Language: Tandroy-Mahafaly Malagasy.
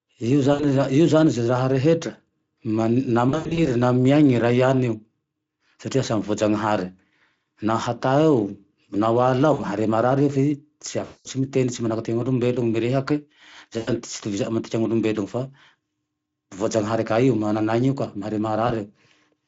Io zane e, ze raha rehetra, na maniry na miainy ray ihany io, satria sambe voa janahary, na hata eo, naho ala ao mahare marary re fe tsy tsy miteny manahaky antena olombelony mirehake, zay zane tsy itovizany amy tika olombelony, fa voa-janahary ka io manan'aine io ka, mahare maharary eo.